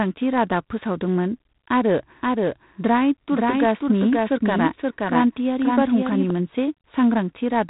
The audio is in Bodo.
सांग्रांथि रादाब फोसावदोंमोन, आरो ड्राई टर्टुगासनि सोरखारा क्रानतियारि बारहुंखानि मोनसे सांग्रांथि